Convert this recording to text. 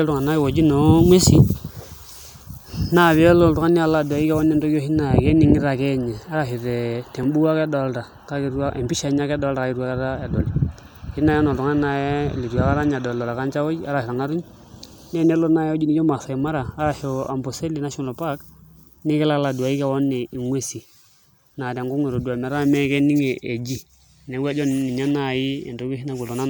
iltung'anak iwuejitin oonguesin naa pee ele oltung'ani alo aduaki keon entoki naa kening'ito ake ninye arashu te mbuku ake edolta, empisha enye ake edolta kake itu akata edol, etiu naai enaa oltung'ani litu akata ninye edol orkanchaoi arashu orng'atuny naa enelo naai ewuei nijio Masaai Mara arashu Amboseli National Park naa kelo alo aduaki keon nguesin naa tenkong'u etodua metaa mee kening' eji neeku ajo nanu ninye naai entoki oshi napuo iltung'anak